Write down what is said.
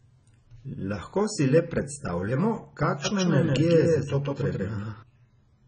Lahko si le predstavljamo, kakšna energija je za to potrebna!